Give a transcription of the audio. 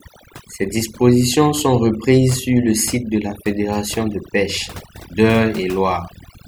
Ces dispositions sont reprises sur le site de la fédération de pêche d'Eure-et-Loir.